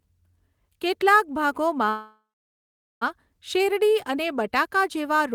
કેટલાક ભાગોમાં શેરડી અને બટાકા જેવા